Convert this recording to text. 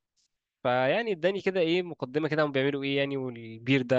فيعني اداني كده ايه مقدمه كده هم بيعملوا ايه يعني والبير ده